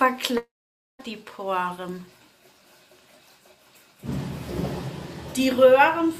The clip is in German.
verkleinert die Poren. die Röhren